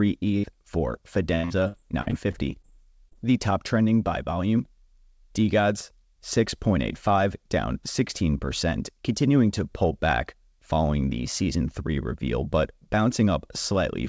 ETH for Fidenza 950. The top trending by volume DeGods 6.85 down 16%, continuing to pull back following the season 3 reveal, but bouncing up slightly